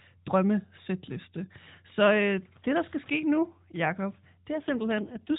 drømmesætliste. Så øh, det, der skal ske nu, Jakob, det er simpelthen, at du